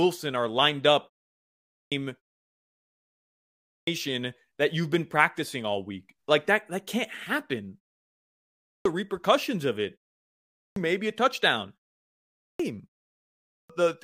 Wilson are lined up same formation that you've been practicing all week. Like that that can't happen. the repercussions of it. maybe a touchdown, game. that the